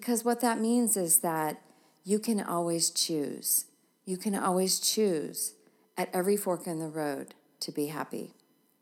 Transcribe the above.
Because what that means is that you can always choose. You can always choose at every fork in the road to be happy.